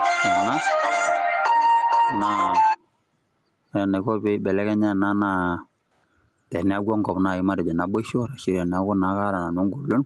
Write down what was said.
ena naa, ore enaiko pee ibelekenya ena naa, teneeku enkop nai matejo naboisho, ashu teneeku naa kaata nanu egolon,